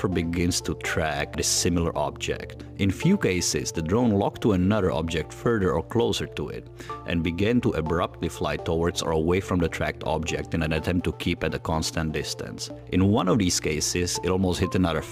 begins to track the similar object. In few cases, the drone locked to another object further or closer to it, and began to abruptly fly towards or away from the tracked object in an attempt to keep at a constant distance. In one of these cases, it almost hit another